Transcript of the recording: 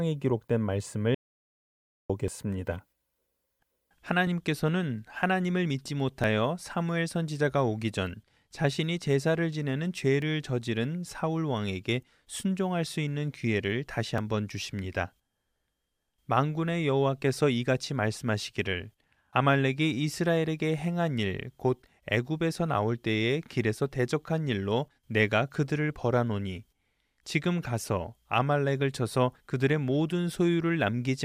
기록된 말씀을 나눠보겠습니다. 하나님께서는 하나님을 믿지 못하여 사무엘 선지자가 오기 전 자신이 제사를 지내는 죄를 저지른 사울 왕에게 순종할 수 있는 기회를 다시 한번 주십니다. 망군의 여호와께서 이같이 말씀하시기를 아말렉이 이스라엘에게 행한 일 곧 애굽에서 나올 때의 길에서 대적한 일로 내가 그들을 벌하노니 지금 가서 아말렉을 쳐서 그들의 모든 소유를 남기지